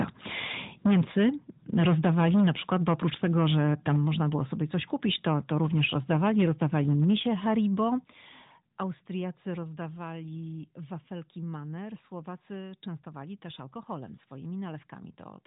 Niemcy rozdawali na przykład, bo oprócz tego, że tam można było sobie coś kupić, to, to również rozdawali. Rozdawali misie Haribo, Austriacy rozdawali wafelki maner, Słowacy częstowali też alkoholem, swoimi nalewkami. To,